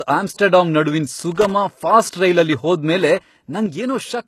Amsterdam ನಡುವಿನ್ ಸುಗಮ, fast ರೈಲಲ್ಲಿ ಹೋದ್ ಮೇಲೆ ನಂಗ್ ಏನೋ